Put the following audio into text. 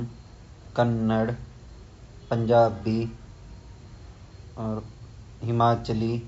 कन्नड़, मराठी, तेलगु, बिहारी, और गुजरती, असामी,